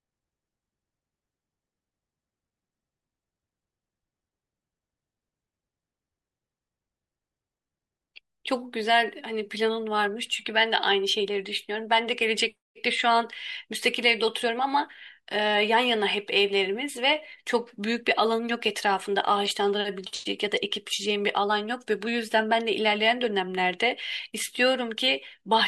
Çok güzel hani planın varmış. Çünkü ben de aynı şeyleri düşünüyorum. Ben de gelecekte şu an müstakil evde oturuyorum ama e, yan yana hep evlerimiz ve çok büyük bir alanım yok etrafında ağaçlandırabilecek ya da ekip biçeceğim bir alan yok ve bu yüzden ben de ilerleyen dönemlerde istiyorum ki